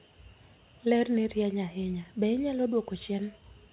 Lerni rieny ahinya. Be inyalo dwoko chien?